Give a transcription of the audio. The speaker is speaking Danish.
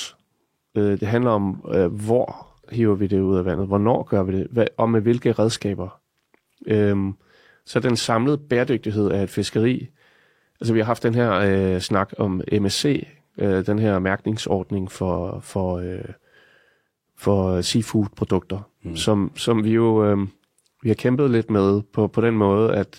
Øh, det handler om, øh, hvor hiver vi det ud af vandet, hvornår gør vi det, hvad, og med hvilke redskaber. Øh, så den samlede bæredygtighed af et fiskeri, altså vi har haft den her øh, snak om MSC, øh, den her mærkningsordning for, for, øh, for seafood-produkter, mm. som, som vi jo øh, vi har kæmpet lidt med på, på den måde, at,